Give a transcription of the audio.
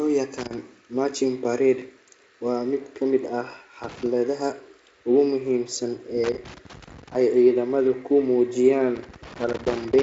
loo yaqaan marching parade, waa mid kamid ah xafladaha ugu muhiimsan ee ay ciidamada ku muujiyaan kala dambayn,